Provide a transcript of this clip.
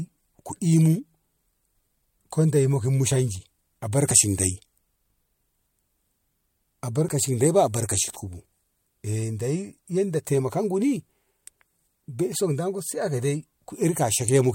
ku imu ko dei mukum mu cenji abarkacin dei abarkaci dei ba albarkaci ku bu eh dei yadda taimakon guni dai so danko su aka dai ku ir ka sheke mu